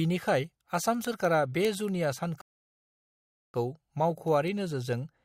बिनिखाय आसाम सोरखारा बे जुनिया सानखौ मावख'आरि नोजोरजों